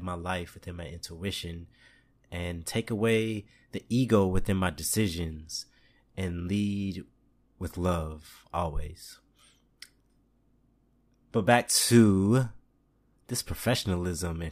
my life within my intuition and take away the ego within my decisions and lead with love always. But back to this professionalism and